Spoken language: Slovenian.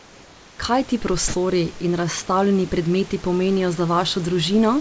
Kaj ti prostori in razstavljeni predmeti pomenijo za vašo družino?